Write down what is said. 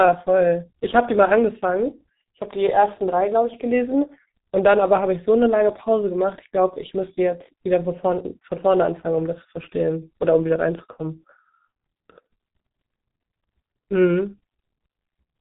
voll. Ich habe die mal angefangen. Ich habe die ersten drei, glaube ich, gelesen. Und dann aber habe ich so eine lange Pause gemacht. Ich glaube, ich müsste jetzt wieder von vorn, von vorne anfangen, um das zu verstehen oder um wieder reinzukommen. Mhm.